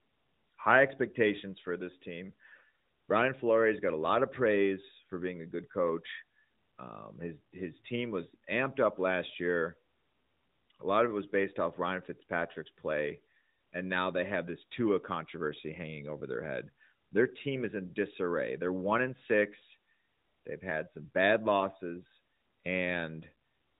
High expectations for this team. Brian Flores got a lot of praise for being a good coach. Um, his his team was amped up last year. A lot of it was based off Ryan Fitzpatrick's play, and now they have this Tua controversy hanging over their head. Their team is in disarray. They're one and six. They've had some bad losses, and